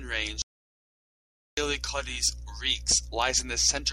range, Macgillycuddy's Reeks, lies in the centre